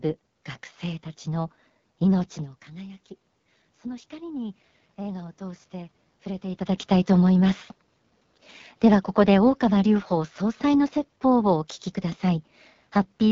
ぶ学生たちの命の輝きその光に映画を通して触れていただきたいと思いますではここで大川隆法総裁の説法をお聞きくださいハッピ